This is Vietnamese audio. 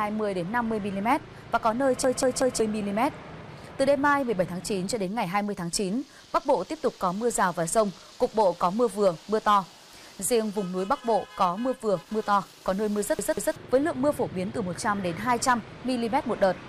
20 đến 50 mm và có nơi trên 70 mm. Từ đêm mai 17 tháng 9 cho đến ngày 20 tháng 9, Bắc Bộ tiếp tục có mưa rào và rông cục bộ có mưa vừa, mưa to. Riêng vùng núi Bắc Bộ có mưa vừa, mưa to, có nơi mưa rất to, với lượng mưa phổ biến từ 100 đến 200 mm một đợt.